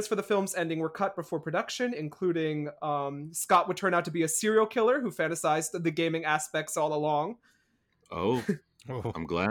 for the film's ending were cut before production, including um, Scott would turn out to be a serial killer who fantasized the gaming aspects all along. Oh. Oh. I'm glad.